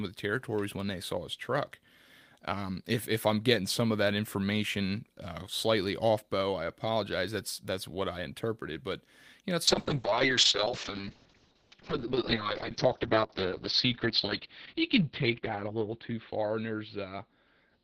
of the territories when they saw his truck. Um, if if I'm getting some of that information uh, slightly off, Bo, I apologize. That's that's what I interpreted, but you know, it's something by yourself and but but you know, I, I, talked about the the secrets. Like you can take that a little too far, and there's uh,